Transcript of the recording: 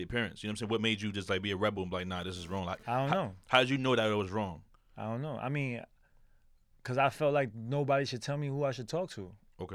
their parents. You know what I'm saying? What made you just like be a rebel and be like, nah, this is wrong? Like, I don't how, know. How did you know that it was wrong? I don't know. I mean, because I felt like nobody should tell me who I should talk to. Okay.